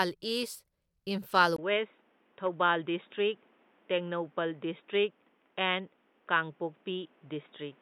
Is, Imphal West, Thoubal district, Tengnoupal district and Kangpokpi district.